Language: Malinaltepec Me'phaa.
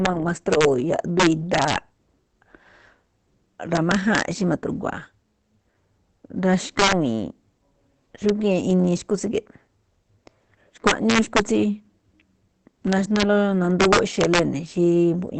mastroꞌoo̱ yaꞌdú idaaꞌ, ra̱májáa̱n xí ma̱tru̱guaa̱, ndaa xkawi̱i̱nꞌ xúgíí inii xu̱kú tsíge̱ꞌ. Xkuaꞌniúú xu̱kú tsí naxnalóꞌ, nandoo góꞌxele ene̱ xí